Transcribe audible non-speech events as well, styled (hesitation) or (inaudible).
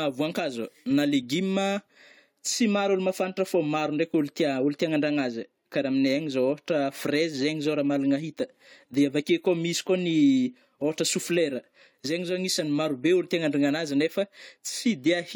(hesitation) voankazo, na legumes tsy maro ôlo mahafantatra fô maro ndraiky ôlo tia, ôlo tia hanandragnazy, kara aminay agny zao ôhatra frezy zegny zao ra mahalagna hita, de avake kô misy kô ny (hesitation) ôhatra soflera, zegny zô agnisany maro be ôlo te agnandragna agnazy nefa tsy de